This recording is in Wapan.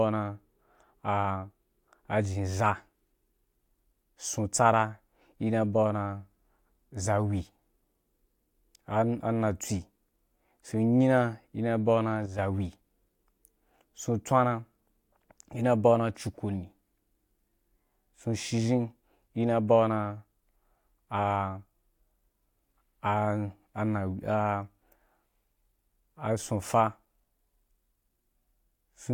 dan a a zhen za, sun tsara ina yi bagu dan ra zauri a natswi sun nyina, ina yi ba gu dan zauri, sun tswana ina yi ba gun dan cukuni, sun shizen i na yi bagu dan a a a a a na a sun fa, sun